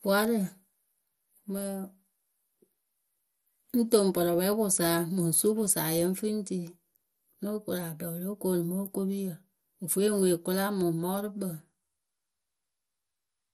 Warǝ, mɨ ŋ́ toŋ pɔrɔpwɛpʊsayǝ mɨŋ supʊsayǝ ŋ fɨ ŋ́ ri. Nóo koru atɛŋ wǝ lóo koonu mɨ okopiyǝ vwe mɨŋ mɔɔrʊkpǝ.